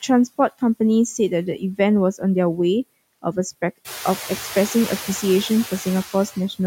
transport companies said the event was their way of of expressing appreciation for Singapore's National